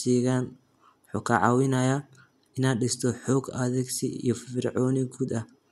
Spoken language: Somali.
sigan wuxu ka cawinayah ina disotoh xog adigsi iyo firfir coni gud ah,